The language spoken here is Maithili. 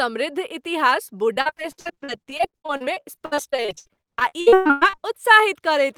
समृद्ध इतिहास बुडापेस्टक प्रत्येक कोनमे स्पष्ट अछि, आ ई हमरा उत्साहित करैत